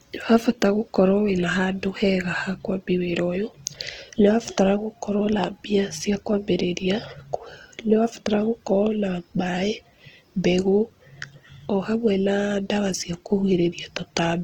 Ha bata gũkorwo wĩna handũ hega hakwambia wĩra ũyũ ,nĩũrabatara gũkorwa na mbia cia kwambĩrĩria, nĩ ũrabatara gũkorwo na maĩ, mbegũ, o hamwe na ndawa cia kũgirĩria tũtambi